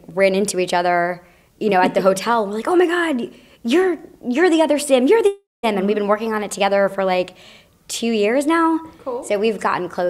ran into each other, you know, at the hotel. We're like, oh my God, you're you're the other sim, you're the sim. And we've been working on it together for like two years now. Cool. So we've gotten